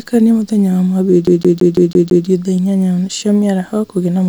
ndirikania mũthenya wa mwambĩrĩrio thaa inyanya cia mĩaraho kũgĩa na